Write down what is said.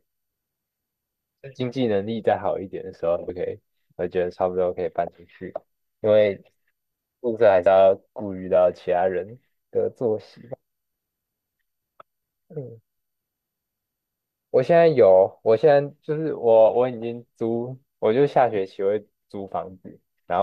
经济能力再好一点的时候就可以，我觉得差不多可以搬出去，因为宿舍还是要顾虑到其他人的作息吧，嗯。我现在有，我现在就是我我已经租，我就下学期会租房子，然后